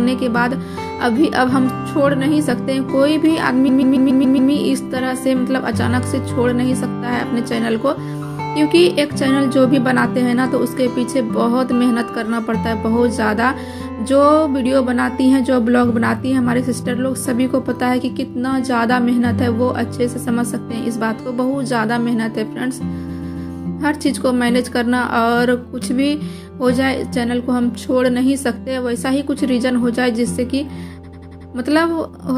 करने के बाद अभी अब हम छोड़ नहीं सकते हैं कोई भी आदमी इस तरह से मतलब अचानक से छोड़ नहीं सकता है अपने चैनल को क्योंकि एक चैनल जो भी बनाते हैं ना तो उसके पीछे बहुत मेहनत करना पड़ता है बहुत ज़्यादा जो वीडियो बनाती हैं जो ब्लॉग बनाती हैं हमारे सिस्टर लोग सभी को पता है कि कितना ज़्यादा मेहनत है वो अच्छे से समझ सकते हैं इस बात को बहुत ज़्यादा मेहनत है फ्रेंड्स हर चीज़ को मैनेज करना और कुछ भी हो जाए चैनल को हम छोड़ नहीं सकते वैसा ही कुछ रीज़न हो जाए जिससे कि मतलब